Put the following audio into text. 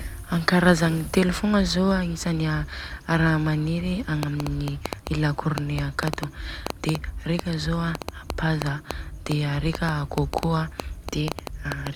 Ankarazagny Telo fogna zô agnisany a raha maniry agnaty lakorone akato de reka zô a paza de reka côcô Ande